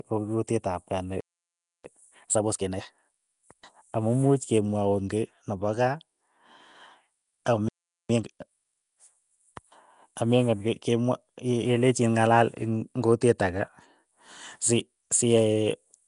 ko kuit ap kaa ne sapos ke nae, amu much kemwaun kiy nepo kaa ameng'en, ameng'en kei kemwa ke- kelechin ng'alal ing' kutiit ake si- siyae